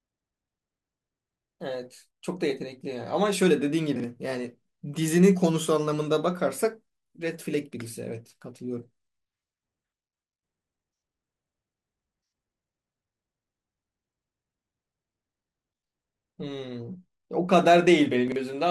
Evet. Çok da yetenekli yani. Ama şöyle dediğin gibi yani dizinin konusu anlamında bakarsak Red Flag birisi. Evet. Katılıyorum. Hmm. O kadar değil benim gözümde